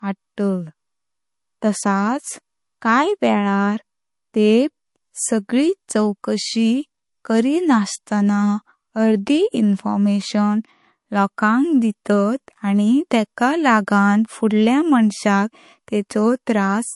हट। तसाच कायत वेलार तेह सगलि चौकशी करी नस्ताना अर्धि इनफॉर्मेशन लोकांक दितात आनी तेका लागूण फुड्ल्या मंशाक तेचो त्रास